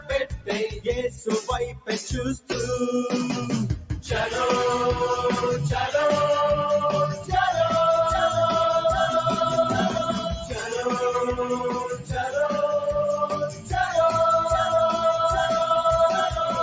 పెట్టే యేసు వైపే చూస్తూ చలో చలో